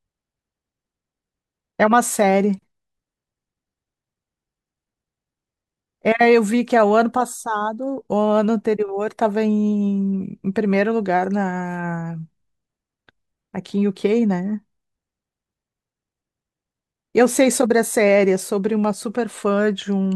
é uma série. É, eu vi que é o ano passado, o ano anterior, estava em, em primeiro lugar na aqui em UK, né? Eu sei sobre a série, é sobre uma super fã de